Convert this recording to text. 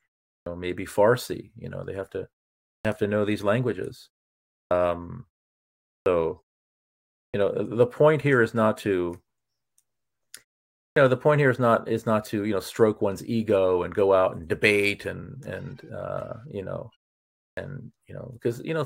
know, maybe Farsi. You know, they have to they have to know these languages. Um, so, you know, the point here is not to know the point here is not is not to you know stroke one's ego and go out and debate and and uh, you know and you know because you know